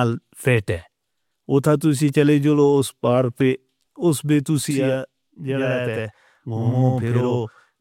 نال فٹ ہے۔ اتھا تسی چلے جو لو اس پارک پہ اس پہ تسی جڑایت ہے گھومو پھرو